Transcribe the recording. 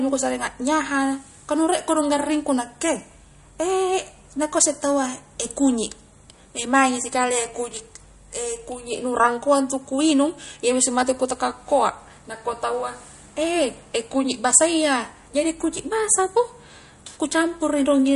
mi kusakring aknyaha, ka nu riek kodong garring ku nakke, nakua isse taua, kunyi', maingi sikali iya kunyi' kunyi' nu rangkoa intu ku inung iyanjo setenga mate ku takkoakoa, nakua taua kunyi' basayya, jadi kunyi basa mo ku campuru